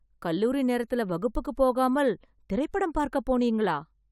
கல்லூரி நேரத்துல வகுப்புக்கு போகாமல், திரைப்படம் பார்க்க போனீங்களா...